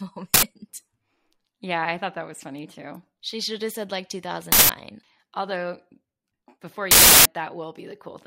moment. Yeah, I thought that was funny too. She should have said like 2009. Although, before you know it, that will be the cool